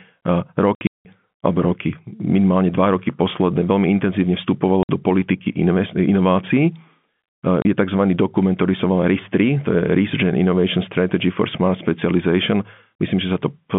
roky alebo roky, minimálne dva roky posledné, veľmi intenzívne vstupovalo do politiky inovácií. E, je tzv. dokument, ktorý sa volá RIS-3, to je Research and Innovation Strategy for Smart Specialization. Myslím, že sa to po